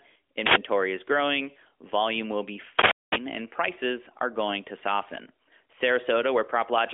inventory is growing, volume will be fine, and prices are going to soften. Sarasota, where PropLogix's